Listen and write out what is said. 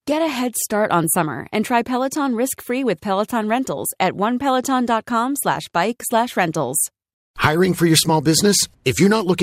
Get a head start on summer and try Peloton risk-free with Peloton Rentals at onepeloton.com slash bike slash rentals. Hiring for your small business? If you're not looking